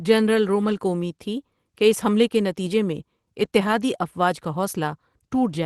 general Rommel کو اُمید تھی کہ اس حملے کے نتیجے میں اتحادی افواج کاحوصلہ ٹوٹ